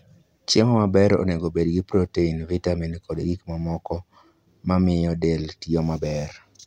Chiemo maber onego obed gi protein, vitamin, kod gik mamoko mamiyo del tiyo maber.